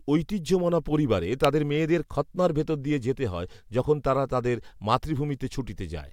ঐতিহ্যমনা পরিবারে তাদের মেয়েদের খৎনার ভেতর দিয়ে যেতে হয় যখন তারা তাদের মাতৃভূমিতে ছুটিতে যায়